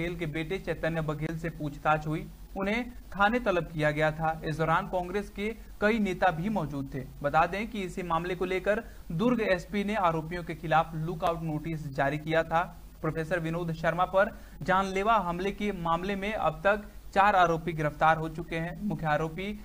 बघेल के बेटे चैतन्य बघेल से पूछताछ हुई उन्हें थाने तलब किया गया था इस दौरान कांग्रेस के कई नेता भी मौजूद थे बता दें कि इसी मामले को लेकर दुर्ग एसपी ने आरोपियों के खिलाफ लुकआउट नोटिस जारी किया था प्रोफेसर विनोद शर्मा पर जानलेवा हमले के मामले में अब तक चार आरोपी गिरफ्तार हो चुके हैं मुख्य आरोपी